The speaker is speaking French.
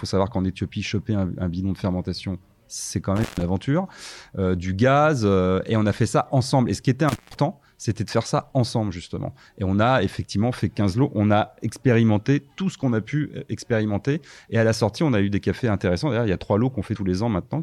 Faut savoir qu'en Éthiopie, choper un, bidon de fermentation, c'est quand aventure, euh, du gaz, euh, et on a fait ça ensemble. Et ce qui était important, c'était de faire ça ensemble, justement. Et on a effectivement fait 15 lots, on a expérimenté tout ce qu'on a pu euh, expérimenter, et à la sortie, on a eu des cafés intéressants. D'ailleurs, il y a trois lots qu'on fait tous les ans maintenant,